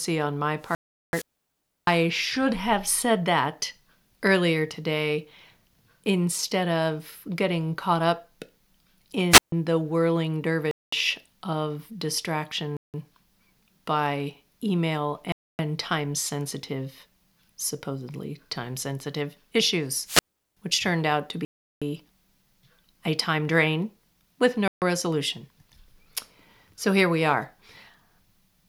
on my should have said that earlier today instead of getting caught up in the whirling dervish of distraction by email and time sensitive, supposedly time sensitive issues, which turned out to be a time drain with no resolution. So here we are.